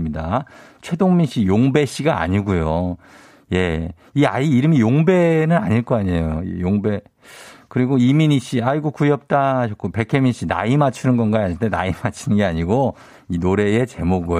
하겠습니다. 최동민 씨 용배 씨가 아니고요. 예. 이 아이 이름이 용배는 아닐 거 아니에요. 용배. 그리고 이민희 씨, 아이고, 구엽다 하셨고, 백혜민 씨, 나이 맞추는 건가요? 근데 나이 맞추는 게 아니고, 이 노래의 제목을